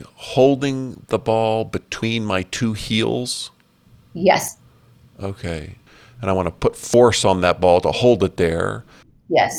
holding the ball between my two heels? Yes. Okay. And I want to put force on that ball to hold it there. Yes.